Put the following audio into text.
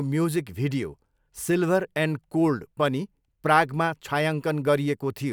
Music video 'silver and cold' पनि प्रागमा छायाङ्कन गरिएको थियो।